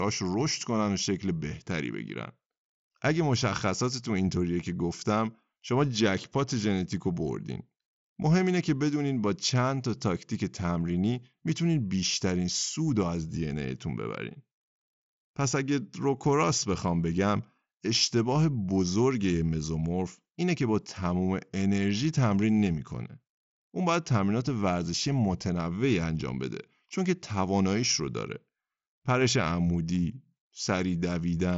هاش رشد کنن و شکل بهتری بگیرن. اگه مشخصاتتون اینطوریه که گفتم شما جکپات ژنتیکو بردین مهم اینه که بدونین با چند تا تاکتیک تمرینی میتونین بیشترین سود از دی ایتون ببرین پس اگه روکراس بخوام بگم اشتباه بزرگ مزومورف اینه که با تموم انرژی تمرین نمیکنه. اون باید تمرینات ورزشی متنوعی انجام بده چون که تواناییش رو داره. پرش عمودی، سری دویدن،